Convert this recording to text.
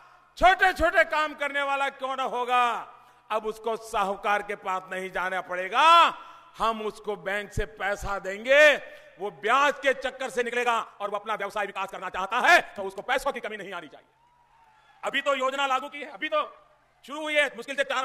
छोटे छोटे काम करने वाला क्यों ना होगा अब उसको साहूकार के पास नहीं जाना पड़ेगा हम उसको बैंक से पैसा देंगे वो ब्याज के चक्कर से निकलेगा और वो अपना व्यवसाय विकास करना चाहता है तो उसको पैसों की कमी नहीं आनी चाहिए अभी तो योजना लागू की है अभी तो शुरू हुई है मुश्किल से चार